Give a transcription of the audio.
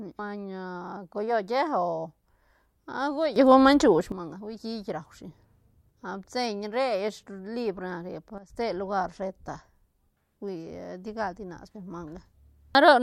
ni maiñ coyoit eh o ah a guitk maiñ shuuch manga hui hiit raushi a pitseiñ re ish libra nac re bal ste te lugar sheta hui digalni inas beñ manga roc